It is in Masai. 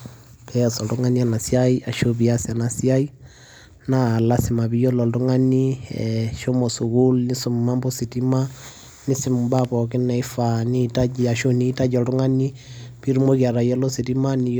pees oltung'ani ena siai ashu pias enasiai naa lasima piyiolo eh, shomo sukul nisum mambo ositima nisum imbaa pookin naifaa niitaji ashu niitaji oltung'ani pitumoki atayiolo ositima niyiolo